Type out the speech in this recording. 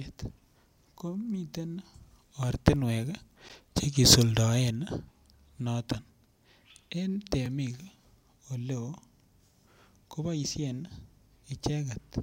ko miten ortinwek Che kisuldaen noton en temik Oleo ko boisien icheget